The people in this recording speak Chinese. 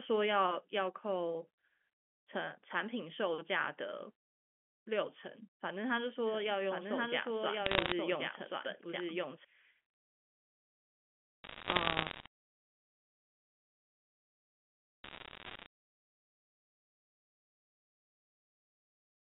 说要要扣成产品售价的六成，反正他就说要用售价算，不是用成本这样子。嗯、